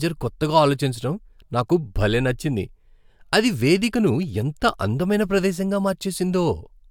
కొత్తగా ఆలోచించటం నాకు భలే నచ్చింది, అది వేదికను ఎంత అందమైన ప్రదేశంగా మార్చేసిందో.